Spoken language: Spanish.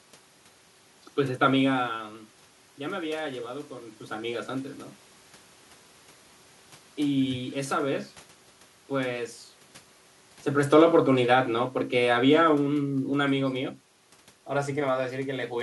pues esta amiga mm, ya me había llevado con sus amigas antes, ¿no? Y esa vez, pues se prestó la oportunidad, ¿no? Porque había un, un amigo mío, ahora sí que me vas a decir que le jugué